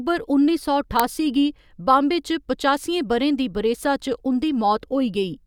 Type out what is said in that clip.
उन्नी सौ ठासी गी बाम्बे च पचासियें ब'रें दी बरेसा च उं'दी मौत होई गेई।